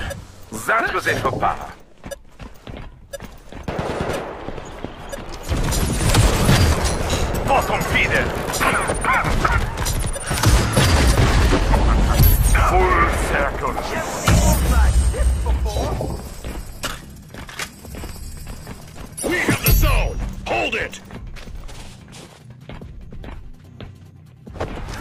That was it for power. Bottom feeder!